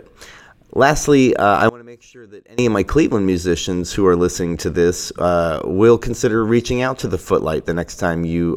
Lastly, uh, I want to make sure that any of my Cleveland musicians who are listening to this uh, will consider reaching out to the Footlight the next time you